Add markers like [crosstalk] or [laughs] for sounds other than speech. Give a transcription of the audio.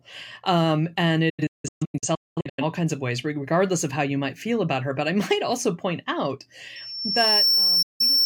Um, and it is something to celebrate in all kinds of ways, regardless of how you might feel about her. But I [laughs] might also point out that um, we